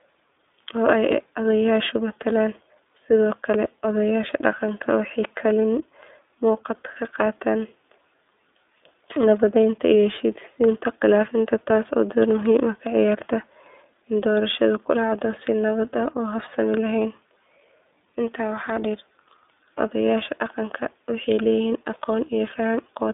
oo ay odayaashu matalaan. Sidoo kale odayaasha dhaqanku waxay kaalin muuqata ka qaataan nabadeynta iyo heshiisiinta khilaafaadka taasoo door muhiim ah ka ciyaarta in doorashadu ku dhacdo si nabad ah oo habsami leh. Intaa waxaa dheer, odayaasha dhaqanku waxay leeyihiin aqoon iyo faham qoto